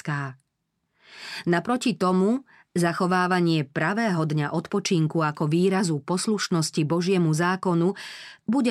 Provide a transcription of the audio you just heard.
Naproti tomu, zachovávanie pravého dňa odpočinku ako výrazu poslušnosti Božiemu zákonu bude